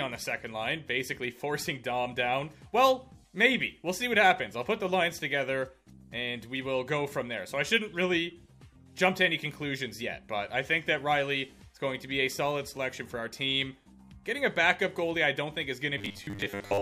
on the second line, basically forcing Dom down. Well, maybe. We'll see what happens. I'll put the lines together, and we will go from there. So I shouldn't really jump to any conclusions yet, but I think that Riley is going to be a solid selection for our team. Getting a backup goalie I don't think is going to be too difficult.